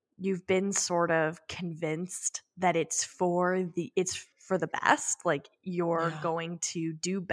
you've been sort of convinced that it's for the it's for the best like you're yeah. going to do